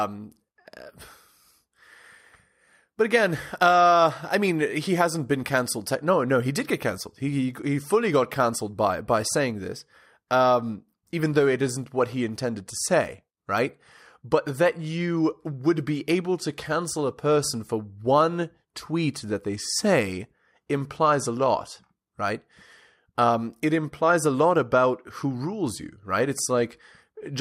Um, but again, uh, I mean, he hasn't been cancelled. Te- no, no, he did get cancelled. He, he, he fully got cancelled by by saying this, um, even though it isn't what he intended to say, right? But that you would be able to cancel a person for one tweet that they say implies a lot, right? Um, it implies a lot about who rules you, right? It's like